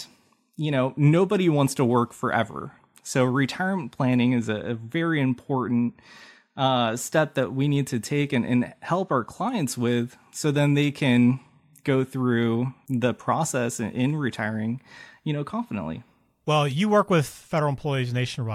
you know, nobody wants to work forever. So retirement planning is a, a very important uh, step that we need to take and, and help our clients with so then they can go through the process in retiring, you know, confidently. Well, you work with federal employees nationwide,